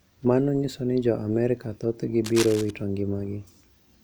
Mano nyiso ni Jo - Amerka thoth gi biro wito ngimagi